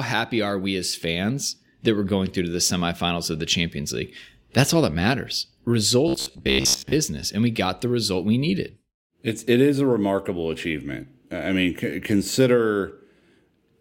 happy are we as fans that we're going through to the semifinals of the Champions League? That's all that matters. Results based business, and we got the result we needed. It's it is a remarkable achievement. I mean, c- consider,